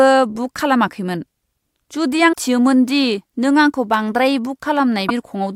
book खालामाखैमोन, जुदि आं मिथियोमोन दि नों आंखौ बांद्राय बुक खालामनाय बिरखंआव